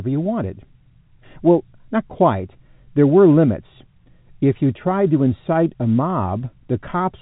you wanted. Well, not quite. There were limits if you tried to incite a mob, the cops